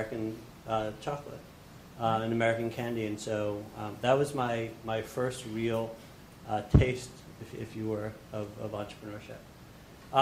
American uh, chocolate uh, in American candy. And so um, that was my, my first real uh, taste, if, if you were, of, of entrepreneurship.